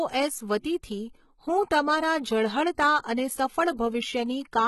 વતીથી હું તમારા ઝળહળતા અને સફળ ભવિષ્યની